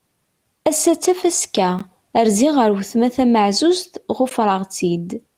Ass-a d tafaska, rziɣ ɣer uletma tamaẓuẓt, ɣufreɣ-tt-id.